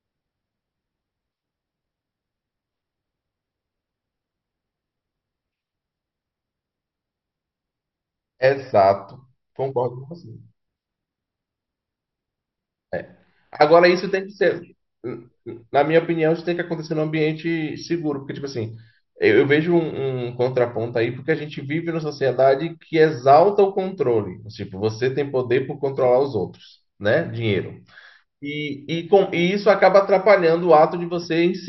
Exato. Concordo com você. Agora, isso tem que ser, na minha opinião, isso tem que acontecer num ambiente seguro, porque, tipo assim, eu, eu vejo um, um contraponto aí, porque a gente vive numa sociedade que exalta o controle. Tipo, você tem poder por controlar os outros, né? Dinheiro. E, e, com, e isso acaba atrapalhando o ato de você